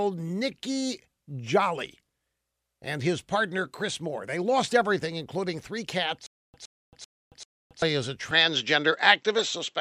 old Nikki Jolly and his partner, Chris Moore. They lost everything, including three cats Jolly is a transgender activist, so